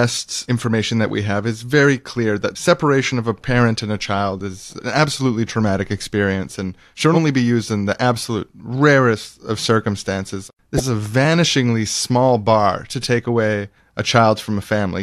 best information that we have is very clear that separation of a parent and a child is an absolutely traumatic experience and should only be used in the absolute rarest of circumstances. This is a vanishingly small bar to take away a child from a family.